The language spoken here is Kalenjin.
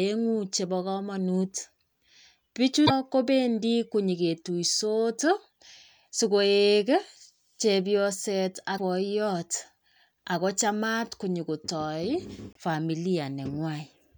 aengu chebaa kaamangut , bichutak kobendi nye ketuisot si koeg chepyoset boytot ago chamat nyo kotai familia nenywai